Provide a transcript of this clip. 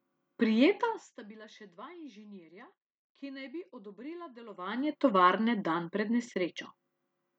Prijeta sta bila še dva inženirja, ki naj bi odobrila delovanje tovarne dan pred nesrečo.